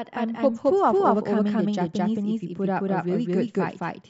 but I'm hopeful of overcoming the Japanese if we put up a really good fight